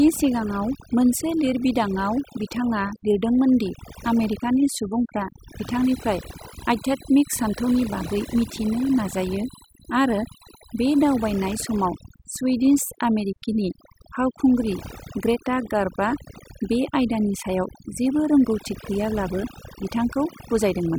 सिगाङाव मोनसे लिरबिदांआव बिथाङा लिरदोंमोन दि आमेरिकानि सुबुंफ्रा बिथांनिफ्राय आध्यात्मिक सानथौनि बागै मिथिनो नाजायो आरो बे दावबायनाय समाव स्वीडिश आमेरिकीनि फावखुंग्रि ग्रेटा गार्ब'आ बे आयदानि सायाव जेबो रोंगौथि गैयाब्लाबो बिथांखौ बुजायदोंमोन।